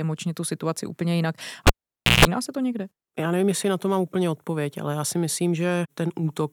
emočně tu situaci úplně jinak, protíná se to někde? Já nevím, jestli na to mám úplně odpověď, ale já si myslím, že ten útok